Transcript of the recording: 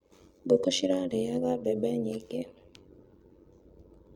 Ngũkũ cirarĩaga mbembe nyingĩ.